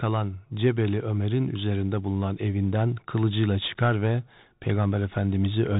kalan Cebeli Ömer'in üzerinde bulunan evinden kılıcıyla çıkar ve Peygamber Efendimiz'i